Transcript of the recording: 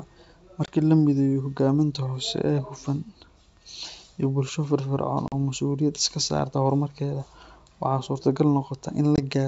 marka la mideeyo hoggaaminta hoose ee hufan iyo bulsho firfircoon oo mas’uuliyad iska saarta horumarkeeda, waxa suurtagal noqota in la gaaro